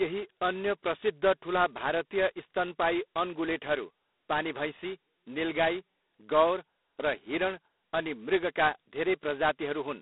केही अन्य प्रसिद्ध ठुला भारतीय स्तनपायी अनगुलेटहरू पानी भैँसी, निलगाई, गौर र हिरण अनि मृगका धेरै प्रजातिहरू हुन्।